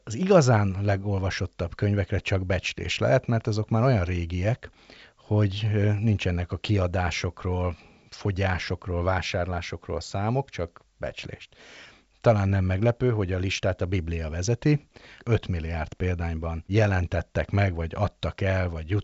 igazán legolvasottabb könyvekre csak becslés lehet, mert azok már olyan régiek, hogy nincsenek a kiadásokról, fogyásokról, vásárlásokról számok, csak becslést. Talán nem meglepő, hogy a listát a Biblia vezeti. 5 milliárd példányban jelentettek meg, vagy adtak el, vagy